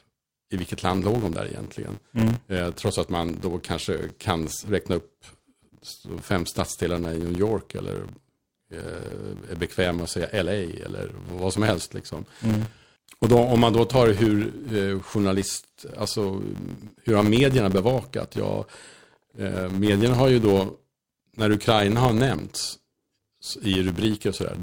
I vilket land låg de där egentligen? Mm. Eh, trots att man då kanske kan räkna upp fem stadsdelarna i New York eller eh, är bekväm att säga LA eller vad som helst. Liksom. Mm. Och då, om man då tar hur eh, journalist, alltså hur har medierna bevakat? Ja, eh, medierna har ju då, när Ukraina har nämnts i rubriker och sådär,